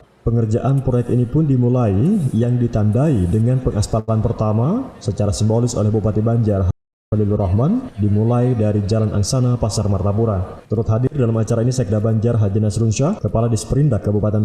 Pengerjaan proyek ini pun dimulai yang ditandai dengan pengaspalan pertama secara simbolis oleh Bupati Banjar Holilur Rahman dimulai dari Jalan Angsana Pasar Martapura. Turut hadir dalam acara ini Sekda Banjar Haji Nasrun Syah, Kepala Disperindak Kabupaten